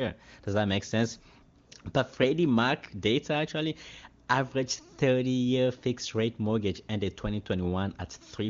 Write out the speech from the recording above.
year. Does that make sense? But Freddie Mac data actually average 30 year fixed rate mortgage ended 2021 at